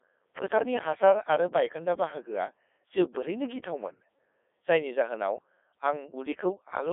फोथारनि हासार आरो बायखोन्दा बाहागोआ जोबोरैनो गिथावमोन, जायनि जाहोनाव आं उदैखौ